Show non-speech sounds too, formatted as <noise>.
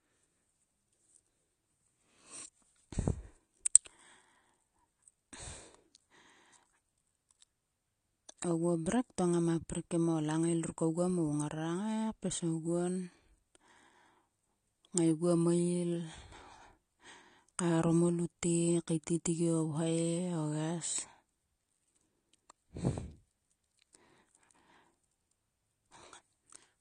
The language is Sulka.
<hesitation> oguo mrek to ngom a prik kim o langail ruk oguo mou ngai pis oguon. Ngaiguo meil. kaehaarom o lutek. kaetgi o vhoi. o ges